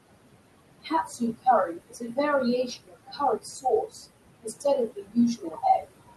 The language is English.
Katsu curry is a variation with curry sauce instead of the usual egg.